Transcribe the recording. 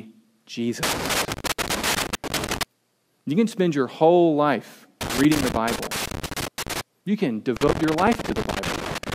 Jesus. You can spend your whole life reading the Bible, you can devote your life to the Bible.